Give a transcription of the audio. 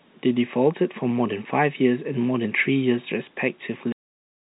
they defaulted for more than five years and more than three years respectively